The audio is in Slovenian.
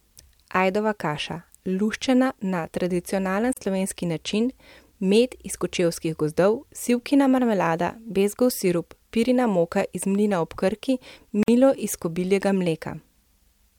Ajdova kaša, luščena na tradicionalen slovenski način, med iz kočevskih gozdov, sivkina marmelada, bezgov sirup, pirina moka iz mlina ob Krki, milo iz kobiljega mleka...